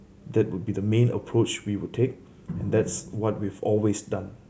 that would be the main approach we would take and that's what we've always done